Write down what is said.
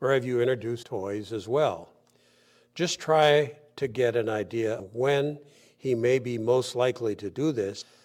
or have you introduced toys as well? Just try to get an idea of when he may be most likely to do this